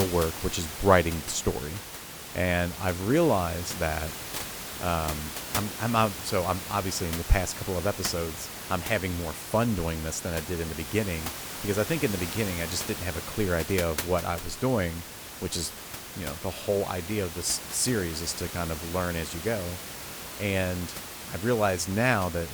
work which is writing the story and i've realized that um, I'm, I'm, I'm so I'm obviously in the past couple of episodes, I'm having more fun doing this than I did in the beginning because I think in the beginning I just didn't have a clear idea of what I was doing, which is, you know, the whole idea of this series is to kind of learn as you go. And I've realized now that